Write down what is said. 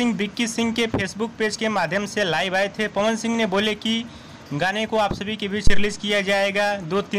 सिंह बिक्की सिंह के Facebook page के माध्यम से लाइव आए थे पवन सिंह ने बोले कि ही गाने को आप सभी के बीच रिलीज किया जाएगा दो तीन